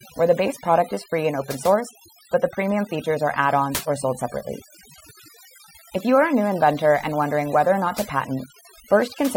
where the base product is free and open source, but the premium features are add ons or sold separately. If you are a new inventor and wondering whether or not to patent, first consider